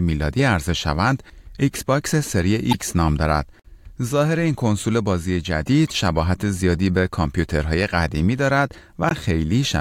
میلادی عرضه شوند ایکس باکس سری X نام دارد ظاهر این کنسول بازی جدید شباهت زیادی به کامپیوترهای قدیمی دارد و خیلی